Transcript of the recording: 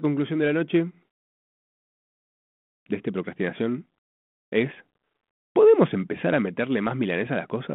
conclusión de la noche de esta procrastinación es, ¿podemos empezar a meterle más milanesa a las cosas?